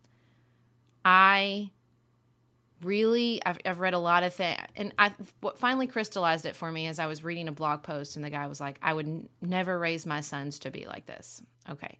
I really, I've, I've read a lot of things, and I, what finally crystallized it for me is I was reading a blog post, and the guy was like, I would n- never raise my sons to be like this. Okay.